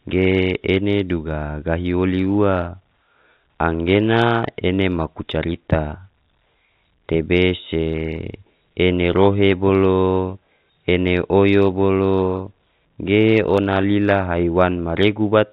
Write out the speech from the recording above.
ge ene duga gahi oli ua, anggena ene maku carita tebe se ene rohe bolo, ene oyo bolo, ge ona lila haiwan ma regu